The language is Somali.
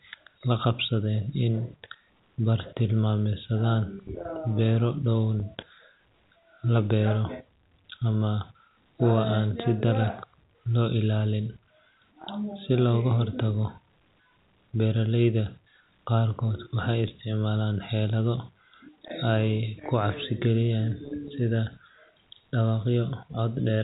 la qabsadeen inay bartilmaameedsadaan beero dhowaan la beero ama kuwa aan si adag loo ilaalin. Si looga hortago, beeraleyda qaarkood waxay isticmaalaan xeelado ay ku cabsi geliyaan sida dhawaqyo cod dheer